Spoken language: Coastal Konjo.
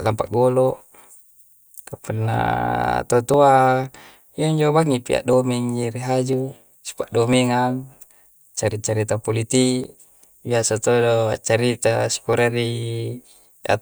lampai golo', punna tutoa, iyaminjo bangngi pi, addomengi ji ri haju. Sippaddomengngang, cari-carita politi', biasa todo' accarita sikurayya ri